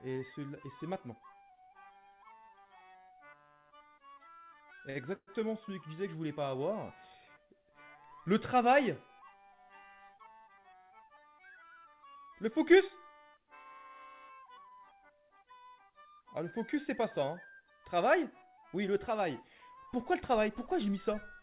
Et c'est maintenant. Exactement celui que je disais que je voulais pas avoir. Le travail Le focus Ah, le focus, c'est pas ça. Hein. Travail Oui, le travail. Pourquoi le travail Pourquoi j'ai mis ça